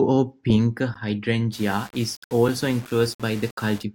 or pink a hydrangea is also influenced by the cultivar.